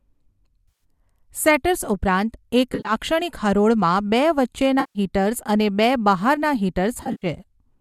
Setters ઉપરાંત, એક લાક્ષણિક હરોળમાં બે વચ્ચેના હિટર્સ અને બે બહારના હિટર્સ હશે.